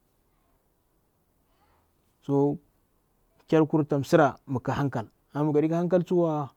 kerkus ta simpra mi gha ka hankal amma mi gaɗeka halkalwa